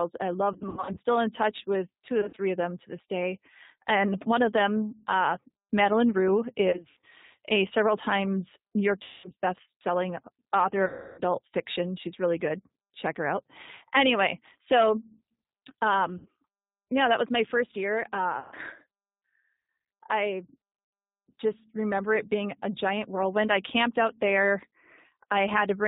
girls. I love them all. I'm still in touch with two of the three of them to this day. And one of them, uh, Madeleine Roux, is a several times New York best-selling author adult fiction. She's really good. Check her out. Anyway, so um yeah, that was my first year. Uh I just remember it being a giant whirlwind. I camped out there I had to